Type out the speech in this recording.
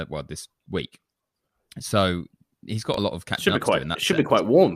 well, this week. So he's got a lot of catching should up be quite, to do Should sense. be quite warm.